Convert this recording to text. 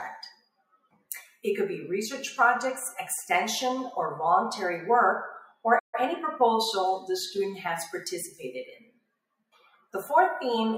It could be research projects, extension, or voluntary work, or any proposal the student has participated in. The fourth theme